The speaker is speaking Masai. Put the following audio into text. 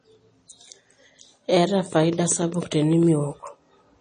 eeta faida sapuk tenimiok